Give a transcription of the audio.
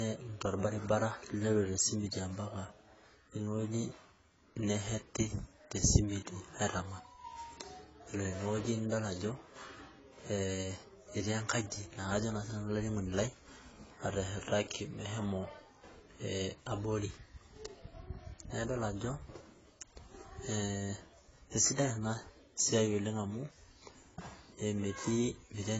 torbaribara nitobira tee simiti neshete tee simiti aitaman ore tenewueji nidol Ajo etii enkaji nateshetaki mehomo abori naa edol Ajo esidai ena siai oleng amu metii